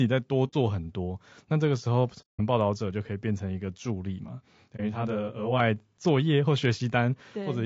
己再多做很多。那这个时候，少报道者就可以变成一个助力嘛，等于他的额外作业或学习单，或者一